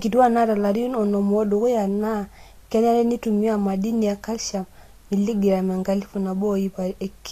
nkituak naata larin onom oodukuya naa kenare neitumia madini e clcium miligram enkalifu nabo o iip are